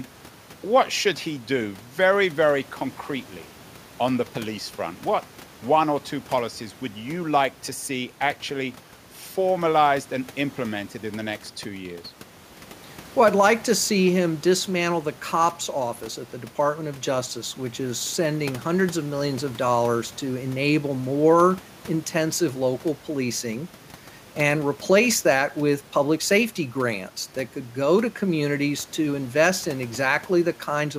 What should he do very very concretely on the police front? What one or two policies would you like to see actually formalized and implemented in the next two years? Well, I'd like to see him dismantle the cops office at the Department of Justice, which is sending hundreds of millions of dollars to enable more intensive local policing and replace that with public safety grants that could go to communities to invest in exactly the kinds